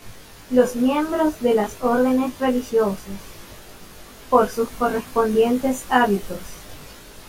Los miembros de las órdenes religiosas, por sus correspondientes hábitos.